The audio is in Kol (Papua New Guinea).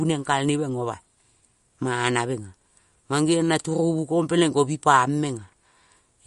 buneng kal ne mengea omaea. Mana mengea mangiong, mangeiong na turubu kong peleng ko bioang mangea.